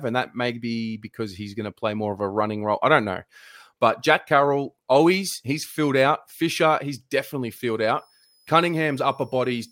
And that may be because he's going to play more of a running role. I don't know. But Jack Carroll, always, he's filled out. Fisher, he's definitely filled out. Cunningham's upper body is